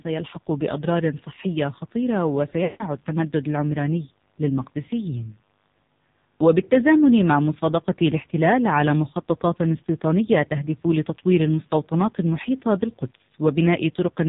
سيلحق بأضرار صحية خطيرة وسيمنع التمدد العمراني للمقدسيين وبالتزامن مع مصادقة الاحتلال على مخططات استيطانية تهدف لتطوير المستوطنات المحيطة بالقدس وبناء طرق